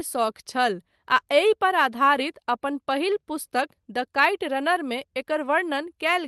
शौक छल आ एहि पर आधारित अपन पहिल पुस्तक द काइट रनर मे एकर वर्णन कयल